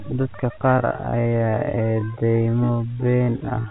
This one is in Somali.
Dadka qaar ayaa eedaymo been ah